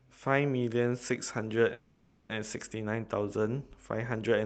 five million six hundred and sixty nine thousand five hundred and